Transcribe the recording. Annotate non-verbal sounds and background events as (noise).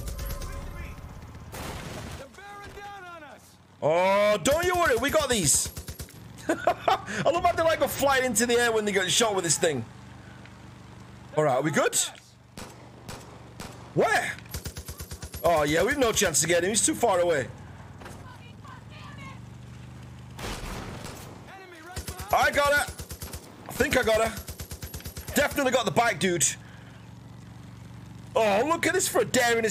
Oh, don't you worry. We got these. (laughs) I love how they like go flying into the air when they get shot with this thing. All right, are we good? Where? Oh, yeah, we've no chance to get him. He's too far away. got her. Definitely got the bike, dude. Oh, look at this for a daring